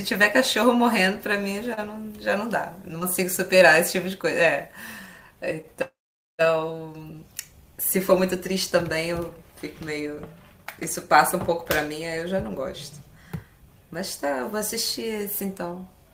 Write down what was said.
tiver cachorro morrendo, pra mim já não, já não dá. Não, consigo superar esse tipo de coisa. É. Então, se for muito triste também, eu fico meio. Isso passa um pouco pra mim, aí eu já não gosto. Mas tá, eu vou assistir esse então.